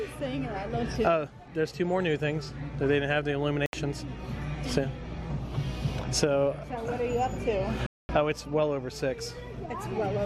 Saying it out loud too. Uh, there's two more new things that they didn't have the illuminations. So, so. So what are you up to? Oh, it's well over six. It's well